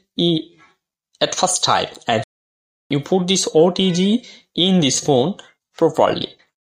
at first time and you put this OTG in this phone properly